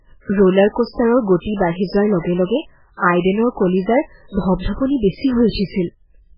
roller কোষ্টাৰৰ গতি বাঢ়ি যোৱাৰ লগে লগে আইডেনৰ কলিজাৰ ধপধপনি বেছি হৈ উঠিছিল